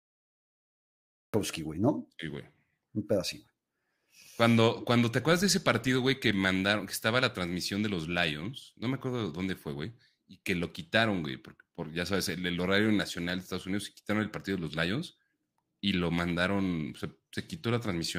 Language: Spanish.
Majikowski, güey, ¿no? Sí, güey. Un pedacito. Cuando, cuando te acuerdas de ese partido, güey, que mandaron, que estaba la transmisión de los Lions, no me acuerdo dónde fue, güey, y que lo quitaron, güey, porque por, ya sabes, el, horario nacional de Estados Unidos, y quitaron el partido de los Lions y lo mandaron, o sea, se quitó la transmisión